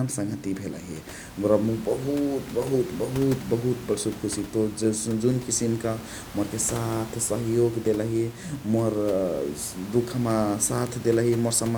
सङ्हतिया भेलही र मुइ बहुत बहुत बहुत बहुत बर्णसु खुशी तुइ जुन किसिम क मोर के साथ सहियोग देलही । मोर दुख मा साथ देलही मोर